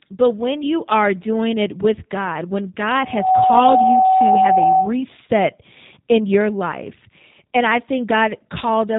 But when you are doing it with God, when God has called you to have a reset in your life, and I think God called